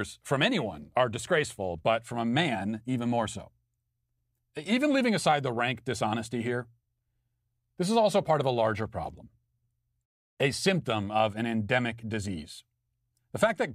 from anyone are disgraceful, but from a man, even more so. Even leaving aside the rank dishonesty here, this is also part of a larger problem, a symptom of an endemic disease. The fact that